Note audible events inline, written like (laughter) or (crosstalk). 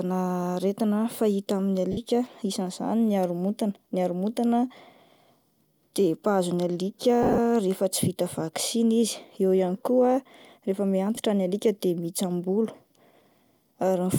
(hesitation) aretina fahita amin'ny alika, isan'izany ny haromontana ,ny haromontana dia mpahazo ny alika rehefa tsy vita vaksiny izy, eo ihany koa ah rehefa miha antitra ny alika dia mihintsam-bolo, ary ny